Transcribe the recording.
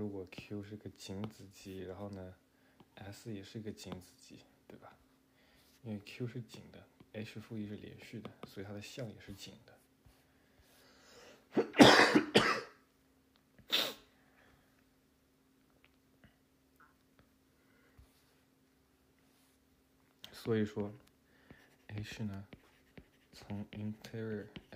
果 Q 是个紧子集，然后呢，S 也是一个紧子集，对吧？因为 Q 是紧的，H 负一，是连续的，所以它的项也是紧的。所以说 h 呢，从 Interior